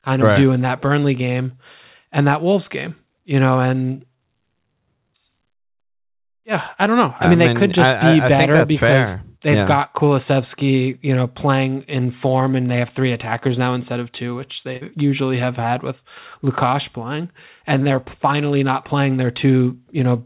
kind of right. do in that Burnley game and that Wolves game, you know. And yeah, I don't know. I, I mean, mean, they could just I, be I, better because fair. They've yeah. got Kulusevski, you know, playing in form, and they have three attackers now instead of two, which they usually have had with Lukash playing. And they're finally not playing their two, you know,